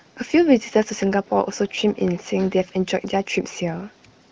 A few visitors to Singapore also chimed in saying they've enjoyed their trips here